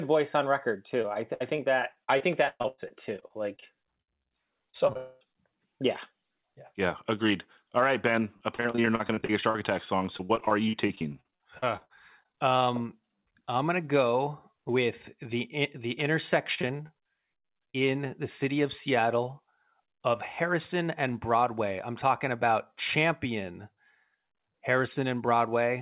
voice on record too. I th- I think that I think that helps it too. Like Summers. Yeah. Yeah. Yeah, agreed. All right, Ben. Apparently you're not going to take a Shark Attack song, so what are you taking? Huh. Um, I'm gonna go with the the intersection in the city of Seattle of Harrison and Broadway. I'm talking about Champion, Harrison and Broadway,